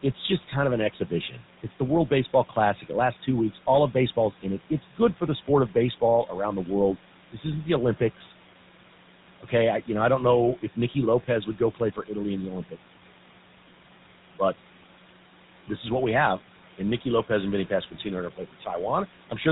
it's just kind of an exhibition. It's the World Baseball Classic. It lasts two weeks. All of baseball's in it. It's good for the sport of baseball around the world. This isn't the Olympics. Okay, I, you know, I don't know if Nicky Lopez would go play for Italy in the Olympics, but this is what we have. And Nicky Lopez and Vinnie Pasquantino are going to play for Taiwan. I'm sure